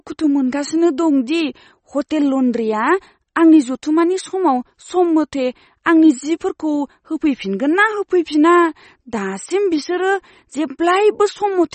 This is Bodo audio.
मोनगासिनो दं दि, हटेल लन्ड्रीआ आंनि जथुम्मानि समाव सम मथै आंनि जिफोरखौ होफैफिनगोन ना होफैफिना। दासिम, बिसोरो जेब्लायबो सम मथै